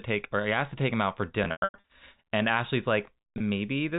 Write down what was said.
take, or he asks to take him out for dinner, and Ashley's like, maybe this